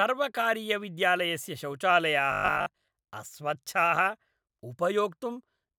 सर्वकारीयविद्यालयस्य शौचालयाः अस्वच्छाः, उपयोक्तुं